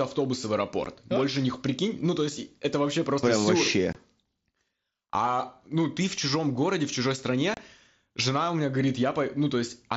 нахер. автобусы в аэропорт. Да? Больше них прикинь. Ну, то есть, это вообще просто... Прям сур. вообще. А, ну, ты в чужом городе, в чужой стране. Жена у меня говорит, я... По... Ну, то есть,